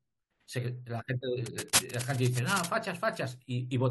Se- la gente, la gente dice, nada, fachas, fachas, y, y vota a